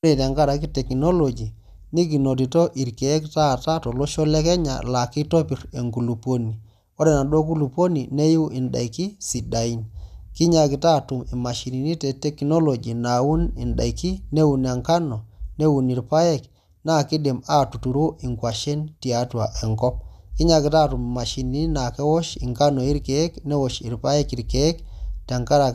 Ore tenkaraki technology nikinotito irkiek taata tolosho lekenya la kitobir enkulukuoni ore enaduo kulukuoni neiu indakin sidain kinyakita atum imashinini te technology naun indakini neaun enkano, neun irpaek na kidim atuturu nkwashen tiatua enkop, kinayakita atum imashinini nakewosh nkanoi irkiek newosh irpaek irkiek tenkaraki